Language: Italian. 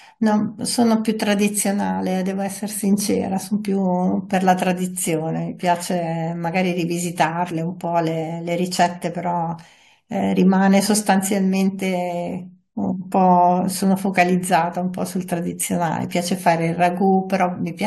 no, sono più tradizionale, eh, devo essere sincera, sono più per la tradizione. Mi piace magari rivisitarle un po' le, le ricette, però eh, rimane sostanzialmente un po', sono focalizzata un po' sul tradizionale. Mi piace fare il ragù, però mi